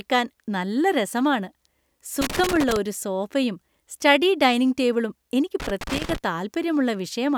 കേൾക്കാൻ നല്ല രസമാണ്! സുഖമുള്ള ഒരു സോഫയും സ്റ്റഡി ഡൈനിംഗ് ടേബിളും എനിക്ക് പ്രത്യേക താൽപ്പര്യമുള്ള വിഷയമാണ്‌.